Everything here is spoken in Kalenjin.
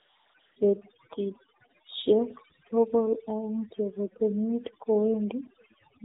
petitsiek pogol aeng chepo kenyiit kowendi